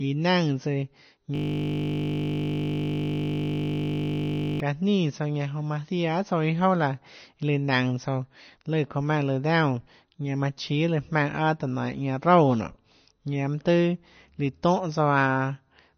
iã naùnãs tsøã nonê çaã jnínã tsouã jonã manã ziaã guiohà tsouã iâ jouà laã lùã naønå tsouã lùã çounã maùnãlùã daúnã ñanã manã chíâ lùã jmaønã aâ tùhå nainhå ñanã roúã nonê ñanã mønâ tøâ lùã tónhã tsouã aå